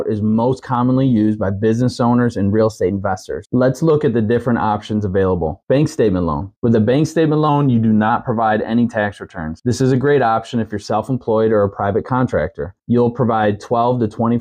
is most commonly used by business owners and real estate investors. Let's look at the different options available. Bank statement loan. With a bank statement loan, you do not provide any tax returns. This is a great great option if you're self employed or a private contractor. You'll provide 12 to 24